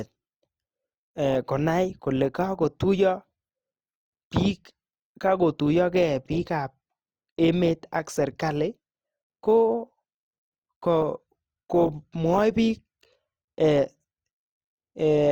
konai kole kagotuiyo ge biik ab emet ak serkali ko komwoi biik